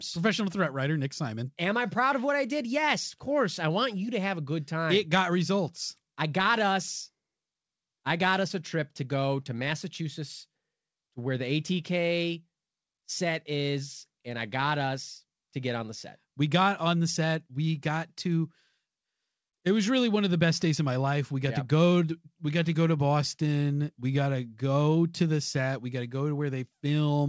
Professional threat writer Nick Simon. Am I proud of what I did? Yes, of course. I want you to have a good time. It got results. I got us. I got us a trip to go to Massachusetts, to where the ATK set is, and I got us to get on the set. We got on the set. We got to. It was really one of the best days of my life. We got yep. to go. To, we got to go to Boston. We got to go to the set. We got to go to where they film.